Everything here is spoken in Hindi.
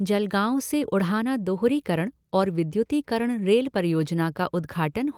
जलगांव से उढ़ाना दोहरीकरण और विद्युतीकरण रेल परियोजना का उद्घाटन